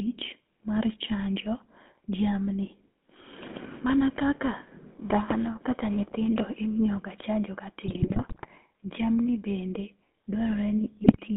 tich mar chanjo jamni. Mana kaka dhano kata nyithindo imiyo ga chanjo ka tindo, jamni bende dwarore ni